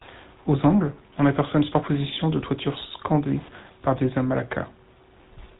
Aux angles, on aperçoit une superposition de toitures scandées par des amalaka.